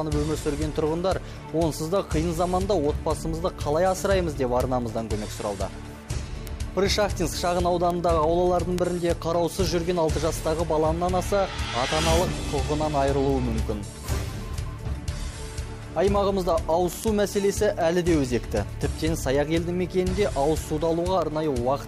өмір сүрген тұрғындар онсыз да қиын заманда отбасымызды қалай асыраймыз деп арнамыздан көмек сұрауда пришахтинск шағын ауданындағы аулалардың бірінде қараусыз жүрген алты жастағы баланың анасы ата аналық құқығынан айырылуы мүмкін Аймағымызда ауыз мәселесі әлі де өзекті. Тіптен Саяқ елді мекенінде ауыз судалуға алуға арнайы уақыт